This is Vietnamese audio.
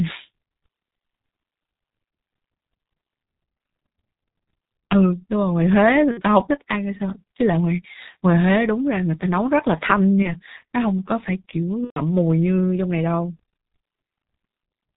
ừ nhưng mà ngoài Huế người ta không thích ăn hay sao chứ là ngoài ngoài Huế đúng ra người ta nấu rất là thanh nha nó không có phải kiểu đậm mùi như trong này đâu